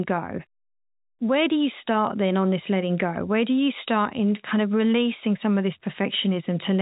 go. Where do you start then on this letting go? Where do you start in kind of releasing some of this perfectionism to let